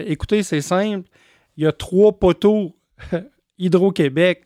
écoutez, c'est simple. Il y a trois poteaux Hydro-Québec